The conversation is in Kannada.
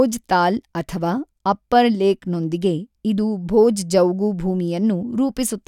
ಭೋಜ್‌ತಾಲ್ ಅಥವಾ ಅಪ್ಪರ್‌ ಲೇಕ್‌ನೊಂದಿಗೆ , ಇದು ಭೋಜ್ ಜೌಗು ಭೂಮಿಯನ್ನು ರೂಪಿಸುತ್ತದೆ.